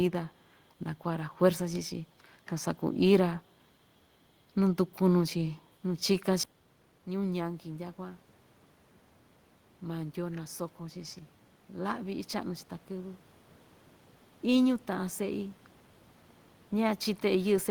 vida naku'va‑ra juerza chi‑chi, kasakuií‑ra nundukuñu‑chi nu chika‑chi ñuu ñanki ndyakuan maa ndyoo nasokó chi‑chi la'vi icha'nu‑chi takɨvɨ́, iñu ta'an se'í ña‑ichite iyɨ'ɨ